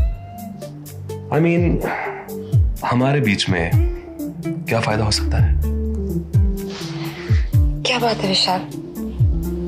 I mean, हमारे बीच में क्या फायदा हो सकता है क्या बात है विशाल